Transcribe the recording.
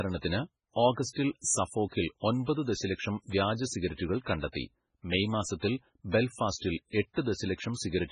ഉദാഹരണത്തിന്, ഓഗസ്റ്റിൽ സഫോക്കിൽ ഒമ്പത് ദശലക്ഷം വ്യാജ സിഗരറ്റുകൾ കണ്ടെത്തി, മെയ് മാസത്തിൽ ബെൽഫാസ്റ്റിൽ എട്ട് ദശലക്ഷം സിഗരറ്റുകൾ